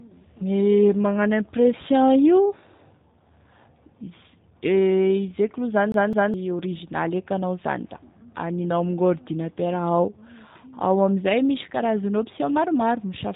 Gne magnao impression io, izy eky aloha managny e original eky anao da aniny amign'ordinateur ao ao amin'izay misy karazane option maromaro, misafidy